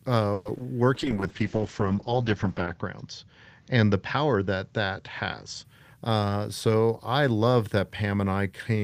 uh, working with people from all different backgrounds, and the power that that has. Uh, so I love that Pam and I came